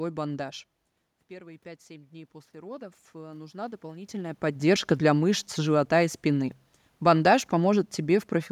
бандаж. В первые 5-7 дней после родов э, нужна дополнительная поддержка для мышц живота и спины. Бандаж поможет тебе в